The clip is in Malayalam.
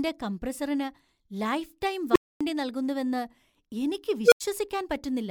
കംപ്രസറിനു ലൈഫ്ടൈം വാറന്‍റി നല്കുന്നുവെന്ന് എനിക്ക് വിശ്വസിക്കാൻ പറ്റുന്നില്ല.